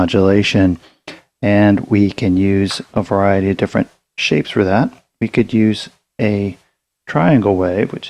modulation. And we can use a variety of different shapes for that. We could use a triangle wave, which